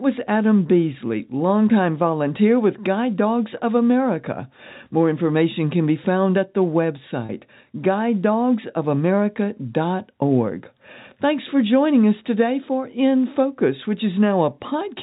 was Adam Beasley, longtime volunteer with Guide Dogs of America. More information can be found at the website, guidedogsofamerica.org. Thanks for joining us today for In Focus, which is now a podcast